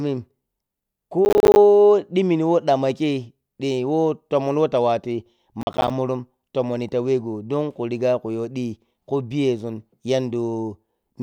banin ko ɗimin wo dama kyeiyi ih wo tamon wota wattunyi makha murum tomonyi ta wehgho don khu riga khu yow ɗi ko bi yezun yanda wo